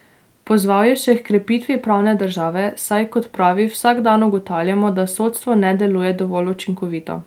Pozval je še h krepitvi pravne države, saj, kot pravi, vsak dan ugotavljamo, da sodstvo ne deluje dovolj učinkovito.